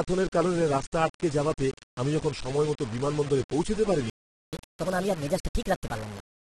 ম্যারাথনের কারণে রাস্তা আটকে যাওয়াতে আমি যখন সময়মতো বিমানবন্দরে পৌঁছাতে পারিনি তখন আমি আর মেজাজটা ঠিক রাখতে পারলাম না!